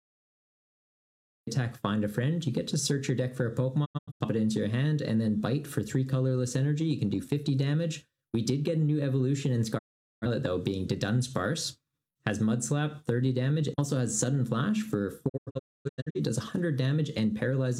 attack Find a Friend. You get to search your deck for a Pokemon, pop it into your hand, and then Bite for three colorless energy. You can do 50 damage. We did get a new evolution in Scarlet Violet, though, being Dudunsparce has Mud Slap, 30 damage, also has Sudden Flash for 4 colorless energy, does 100 damage, and paralyzes